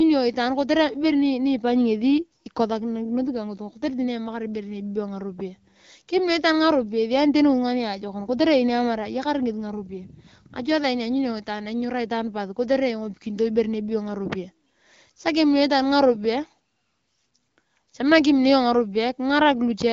iyong itaan ibere ni ikosonakinotor ka ngutunga kotere ibere be ngaropiyo. Kime itaan ngaropiyae isiyani tani itaan niajokon